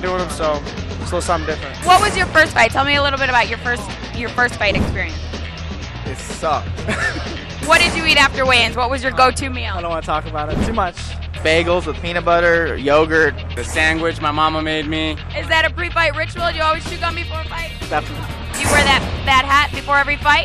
doing them, so it's a little something different. What was your first fight? Tell me a little bit about your first your first fight experience. It sucked. what did you eat after weigh-ins? What was your go-to meal? I don't want to talk about it too much. Bagels with peanut butter, yogurt, the sandwich my mama made me. Is that a pre-fight ritual? Do you always chew gum before a fight? Definitely. Do you wear that, that hat before every fight?